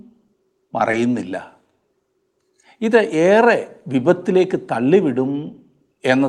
മറയുന്നില്ല ഇത് ഏറെ വിപത്തിലേക്ക് തള്ളിവിടും